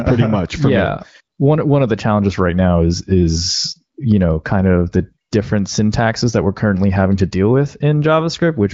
pretty much for yeah. me. One one of the challenges right now is is you know kind of the different syntaxes that we're currently having to deal with in JavaScript, which